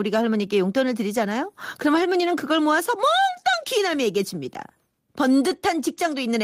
우리가 할머니께 용돈을 드리잖아요. 그럼 할머니는 그걸 모아서 몽땅 귀나미에게 줍니다. 번듯한 직장도 있는